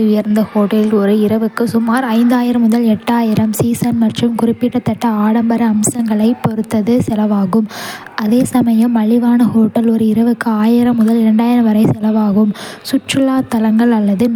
விலையுயர்ந்த ஹோட்டலில் ஒரு இரவுக்கு சுமார் சீசன் மற்றும் குறிப்பிட்ட ஆடம்பர அம்சங்களைப் பொறுத்து) செலவாகும், அதே சமயம் மலிவான ஹோட்டல் ஒரு இரவுக்கு முதல் வரை செலவாகும். சுற்றுலா தலங்கள் அல்லது